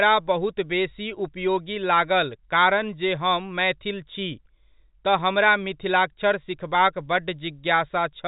बहुत बेसी उपयोगी लागल कारण जे हम मैथिल छी, तऽ हमरा मिथिलाक्षर सीखबाक बड्ड जिज्ञासा